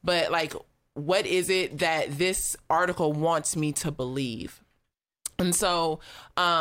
but like what is it that this article wants me to believe and so